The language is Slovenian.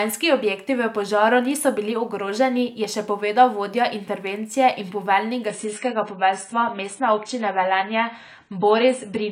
objekti v požaru niso bili ogroženi, je še povedal vodja intervencije in poveljnik gasilskega poveljstva Mestne občine Velenje Boris